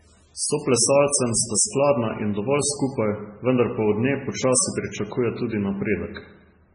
S soplesalcem sta skladna in dovolj skupaj, vendar pa od nje počasi pričakuje tudi napredek.